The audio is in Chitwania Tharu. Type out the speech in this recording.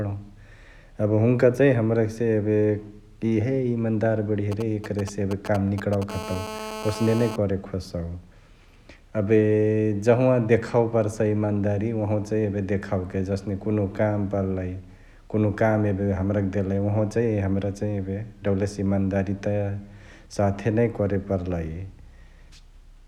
बडहु । एबे हुन्का चैं हमरासे एबे यिहे इमन्दार बढिय रे एकरसे एबे काम निकडओके हतौ ,ओसने नै करे खोजसउ । एबे जँहावा देखावे परसै इमन्दारी ओहवा चैं एबे देखाओके जसने कुन्हु काम परलई, कुन्हु काम एबे हमराके देलई ओहवा चैं हमरा चैं एबे डौलेसे इमन्दारिता साथे नै करे परलई ।